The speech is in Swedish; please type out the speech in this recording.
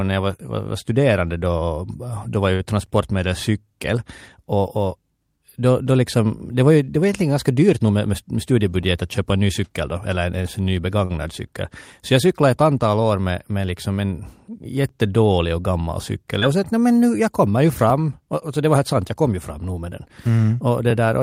när jag var, var studerande då, då var ju transportmedel cykel. Och, och då, då liksom, det, var ju, det var egentligen ganska dyrt nog med, med studiebudget att köpa en ny cykel då, eller en, en, ny begagnad cykel. Så jag cyklade ett antal år med, med liksom en jättedålig och gammal cykel. Och så att, nej men nu, jag kommer ju fram. Och, och så det var helt sant, jag kom ju fram nog med den. Mm. Och, det där, och